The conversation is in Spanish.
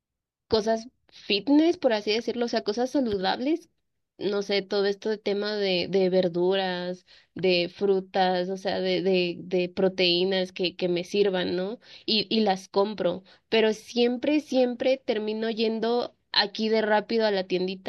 cosas fitness, por así decirlo, o sea, cosas saludables. No sé, todo esto de tema de, de verduras, de frutas, o sea, de, de, de proteínas que, que me sirvan, ¿no? Y, y las compro, pero siempre, siempre termino yendo aquí de rápido a la tiendita